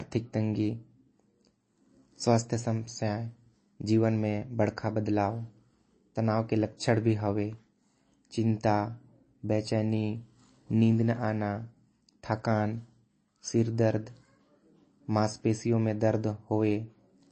आर्थिक तंगी स्वास्थ्य समस्या अउ। जीवन म बड़का बदलाव। तनाव के लक्षण हवे थकान सिर दर्द। नींद नही आथे अउ